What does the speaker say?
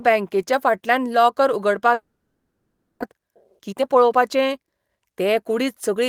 बॅंकेच्या फाटल्यान लॉकर उगडपाक कितें पळोवपाचें?ते कुडींत सगळी